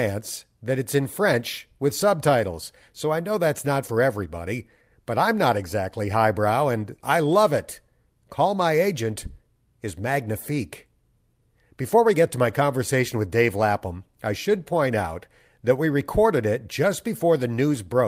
advance that it's in French with subtitles, so I know that's not for everybody, but I'm not exactly highbrow and I love it. Call My Agent is magnifique. Before we get to my conversation with Dave Lapham, I should point out that we recorded it just before the news broke